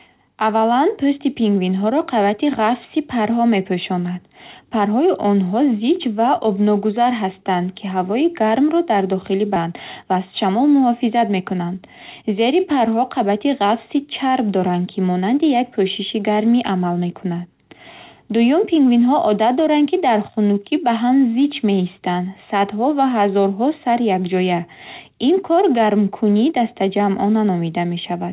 Аввалан, пӯсти пингвинҳоро қабати ғафси парҳо мепӯшонад. Парҳои онҳо зич ва обногузар ҳастанд, ки ҳавои гармро дар дохили медоранд ва аз шамол муҳофизат мекунанд. Зери парҳо қабати ғафси чарб доранд, ки монанди як пӯшиши гармӣ амал мекунад. Дуюм пингвинҳо одат доранд, ки дар хунукӣ ба ҳам зич меистанд. Садҳо ва ҳазорҳо сар якҷоя. Ин кор гармкунии дастаҷамъона номида мешавад.